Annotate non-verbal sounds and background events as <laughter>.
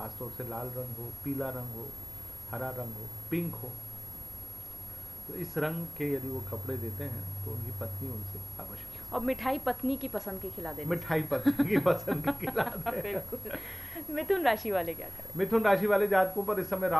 खासतौर से लाल रंग हो पीला रंग हो हरा रंग हो पिंक हो तो इस रंग के यदि वो कपड़े देते हैं तो उनकी पत्नी उनसे आवश्यक और मिठाई पत्नी की पसंद के खिला दे मिठाई पत्नी की पसंद के खिला <laughs> हाँ, दे मिथुन राशि वाले क्या करें मिथुन राशि वाले जातकों पर इस समय